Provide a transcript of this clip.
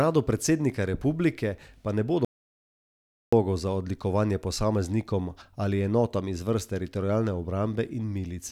Uradu predsednika republike pa ne bodo predlogov za odlikovanja posameznikom ali enotam iz vrst Teritorialne obrambe in milice.